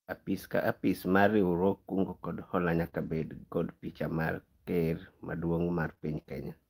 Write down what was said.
Apis ka apis mar riwruog kungo kod hola nyaka bed kod picha mar ker maduong' mar piny Kenya